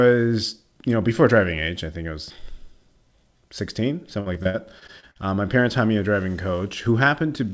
was, you know, before driving age, I think I was 16, something like that. Uh, my parents had me a driving coach who happened to